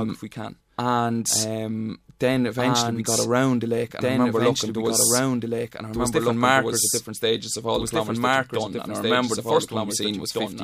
if we can. Um, and then eventually we got around the lake, and I remember looking. There was there was different markers at different stages of all the kilometers that you've done.